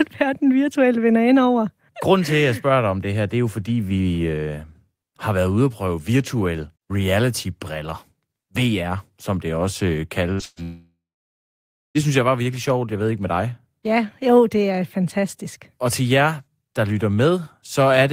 godt være, at den virtuelle vender ind over. Grunden til, at jeg spørger dig om det her, det er jo, fordi vi øh, har været ude at prøve virtuelle reality-briller. VR, som det også øh, kaldes sådan Det synes jeg var virkelig sjovt, jeg ved ikke med dig. Ja, jo, det er fantastisk. Og til jer, der lytter med, så er